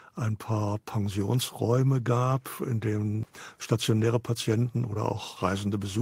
ein paar Pensionsräume gab, in dem stationäre Patienten oder auch reisende